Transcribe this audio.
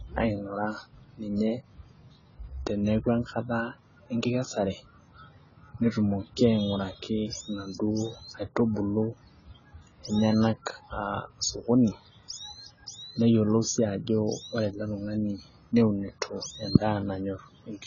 aing'ura ninye teniaku enkata enkikesare, netumoki aing'uraki inaduo aitubulu enyenak osokoni, neyiolou sii aajo oore ele tung'ani neunitoi en'daa nanyor